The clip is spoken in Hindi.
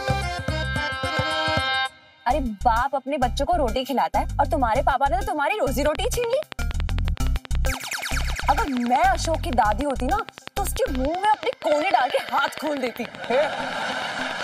अरे बाप अपने बच्चों को रोटी खिलाता है और तुम्हारे पापा ने तो तुम्हारी रोजी रोटी छीन ली अगर मैं अशोक की दादी होती ना तो उसके मुंह में अपने कोने डाल के हाथ खोल देती